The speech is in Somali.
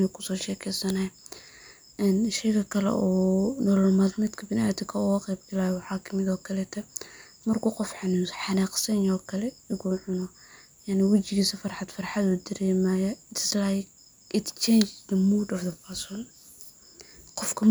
kusoo shekeysanayaan .Sidoo kale oo nolol maalmeedka biniadamka uga qeeb galaayo waxaa kamid eh oo kale te markuu qof xanaaq san yahay oo kale iguu cuno inuu wajigiisa farxad farxad dareemaya it is like it change the mood of the person qofka